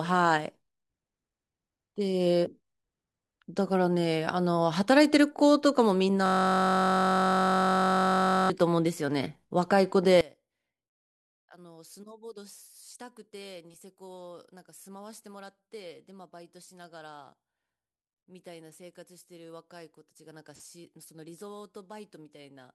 はい。で、だからね、あの、働いてる子とかもみんると思うんですよね。若い子で、あの、スノーボードしたくて、ニセコ、なんか住まわしてもらって、で、まあ、バイトしながら、みたいな生活してる若い子たちが、なんかし、そのリゾートバイトみたいな